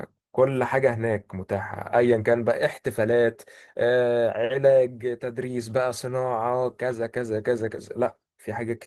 كل حاجة هناك متاحة أيا كان بقى احتفالات آه، علاج تدريس بقى صناعة كذا كذا كذا كذا لا في حاجات